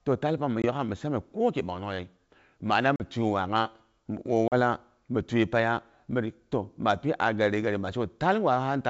toh taal pang mi yokha misaman, ko gwaki ɓongongyei mi ana mi twi waagha, mi ɓwo wala mi twi peiya